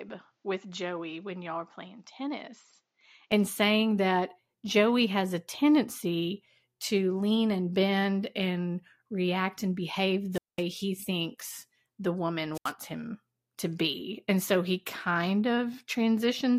with Joey when y'all are playing tennis and saying that Joey has a tendency to lean and bend and react and behave he thinks the woman wants him to be. And so he kind of transitions